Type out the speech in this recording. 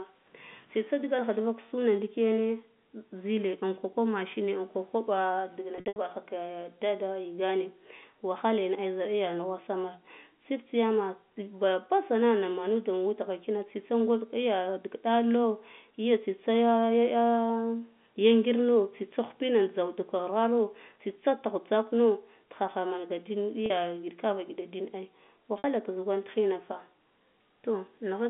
tsitsa da digalkha da vuk suna ndikine zile inkoko machine inko kwobo, ndigna da bin dada yigana wahal ina ai nnugwase ma tsif tsi yama babban sansa na mana witgho kina tsitsa gwan iya digdalo ya iya tsitsa ya ngirno tsitse tagh jzakwano taghagha ji iya giɗ kara giɗ ai wahaka zugwan tighina fa to naghata